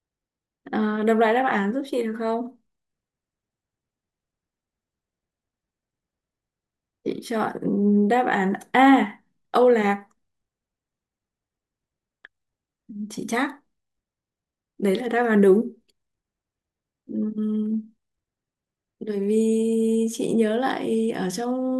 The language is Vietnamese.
Ờ, đọc lại đáp án giúp chị được không chị chọn đáp án A Âu Lạc chị chắc đấy là đáp án đúng Ừ, bởi vì chị nhớ lại ở trong